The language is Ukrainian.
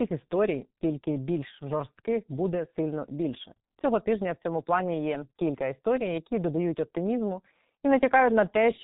історій, тільки більш жорстких, буде сильно більше. Цього тижня в цьому плані є кілька історій, які додають оптимізму і натякають на те,